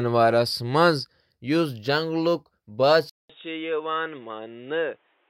پرٛٮ۪تھ کانٛہہ آسہِ حٲران تہٕ شایَد جنٛگل کِس بادشاہس سۭتۍ تہِ ہنا خوف۔